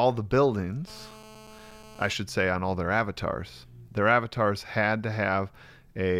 all the buildings, I should say, on all their avatars. Their avatars had to have a,